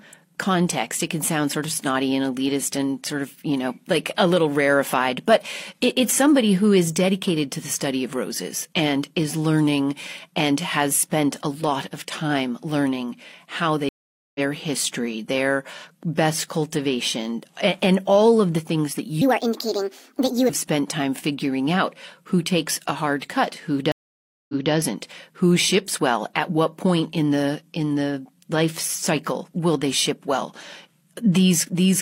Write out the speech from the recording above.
context, it can sound sort of snotty and elitist and sort of, you know, like a little rarefied. But it, it's somebody who is dedicated to the study of roses and is learning and has spent a lot of time learning how they their history, their best cultivation, and, and all of the things that you are indicating that you have spent time figuring out who takes a hard cut who doesn't who ships well at what point in the in the life cycle will they ship well these these